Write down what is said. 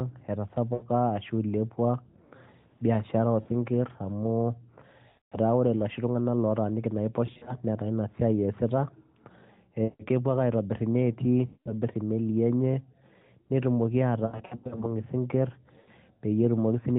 .oree esiai oo sinkirr etaa oree ilntunganak otaaniki inaiposhaa netaa ina siai eesita kitobirr inetii melii netumokii aibunga isingirr nemirr